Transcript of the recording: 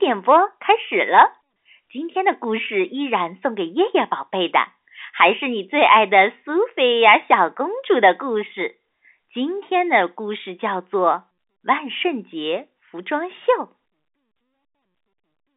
点播开始了，今天的故事依然送给夜夜宝贝的，还是你最爱的苏菲亚小公主的故事。今天的故事叫做《万圣节服装秀》。